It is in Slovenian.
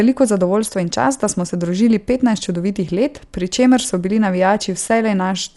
veliko zadovoljstvo in čast, da smo se družili petnajst čudovitih let, pri čemer so bili navijači vselej naš